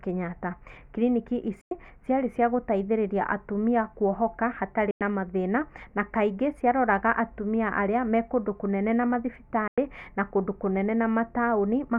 Kenyatta. Kiliniki ici ciarĩ cia gũteithĩrĩria atumia kwohoka hatarĩ na mathĩna, na kaingĩ ciaroraga atumia arĩa me kũndũ kũnene na mathibitarĩ na kũndũ kũnene na mataũni